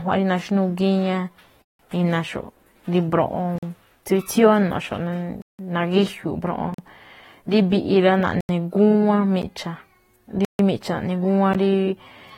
ajua̱nꞌ rí naxnúu gíñá, inaxo̱ꞌ, rí mbroꞌon, tsíyoo óno̱ꞌxo̱ꞌ, nagíjiu̱u̱ꞌ mbroꞌon. Mbiꞌi rá, naꞌne ngúwán miꞌcha̱, rí miꞌcha naꞌne ngúwán rí